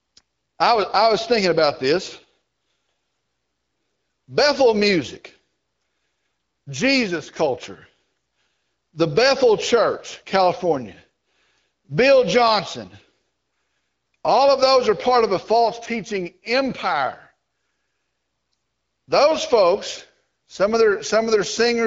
I was, I was thinking about this. Bethel music, Jesus culture, the Bethel Church, California, Bill Johnson, all of those are part of a false teaching empire. Those folks, some of their, some of their singers,